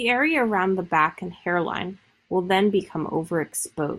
area around the back and hairline will then become over-exposed.